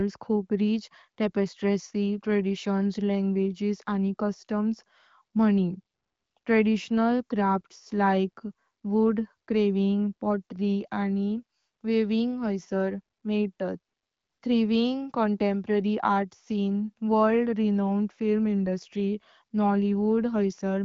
खूप rich tapestry traditions, languages, आणि customs मणी। Traditional crafts like wood carving, pottery, आणि वीविंग हैसार मेइतात। Thriving contemporary art scene. World renowned film industry, "Nollywood." हैसार